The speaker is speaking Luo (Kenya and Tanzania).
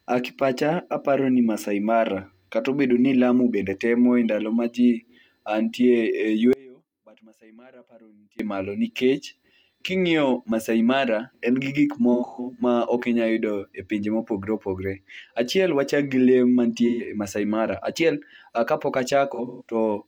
Ei pacha aparoni Maasai Mara kata obedo ni Lamu bende temo endalo maji nitie e yueyo jitiere malo nikech ka ing'iyo Maasai Mara en gi gik moko maok inyal yudo e pinje ma opogore opogore. Achiel wachak gi lee mantie Maasai Mara achiel kapok achako to